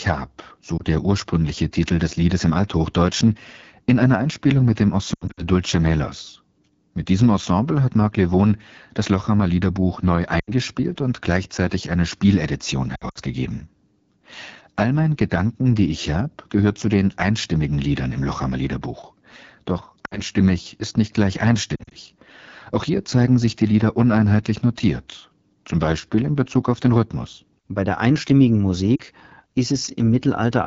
hab, so der ursprüngliche Titel des Liedes im Althochdeutschen, in einer Einspielung mit dem Ensemble Dulce Melos. Mit diesem Ensemble hat Marc Levon das Lochhammer Liederbuch neu eingespielt und gleichzeitig eine Spieledition herausgegeben. All mein Gedanken, die ich hab, gehört zu den einstimmigen Liedern im Lochhammer Liederbuch. Doch einstimmig ist nicht gleich einstimmig. Auch hier zeigen sich die Lieder uneinheitlich notiert, zum Beispiel in Bezug auf den Rhythmus. Bei der einstimmigen Musik ist es im Mittelalter